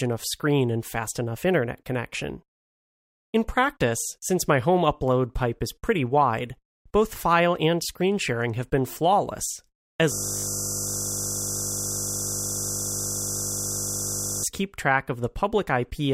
enough screen and fast enough internet connection. In practice, since my home upload pipe is pretty wide, both file and screen sharing have been flawless, as is keep track of the public IP